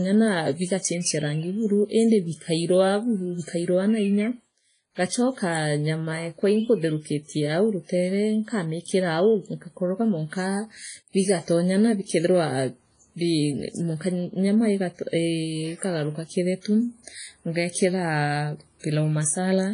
bigatonyara bigachinjia rangi buru indi bikairua buru bikairua ninya ngachoka nyama ekwa inkutherukitie au rutere nkamiikira au ngokoroga mwanka biga unyara bikenthirwa bii mwanka nyama ii ikaguruka kithethu ngeekiraa pilau masala.